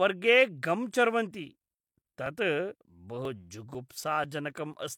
वर्गे गम् चर्वन्ति तत् बहु जुगुप्साजनकम् अस्ति।